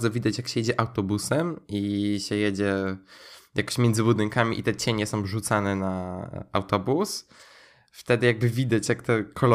widać, jak się jedzie autobusem i się jedzie jakoś między budynkami i te cienie są rzucane na autobus wtedy jakby widać, jak te kolory